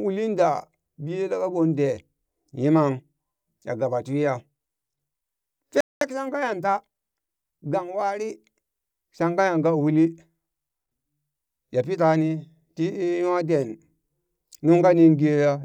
ulin da biyele kaɓonɗe, yimang ya gaɓa twiya fek shangka yanta gang wari shangka yanka uli ya pitani ti nwa den nungka nin geya